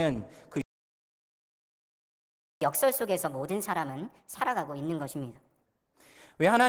그 역설 속에서 모든 사람은 살아가고 있는 것입니다. 왜